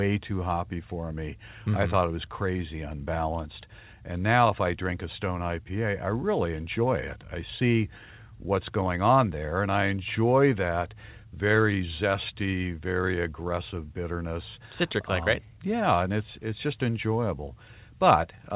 too hoppy for me. Mm-hmm. I thought it was crazy unbalanced, and now if I drink a Stone IPA, I really enjoy it. I see what's going on there, and I enjoy that very zesty, very aggressive bitterness, citric like, um, right? Yeah, and it's it's just enjoyable. But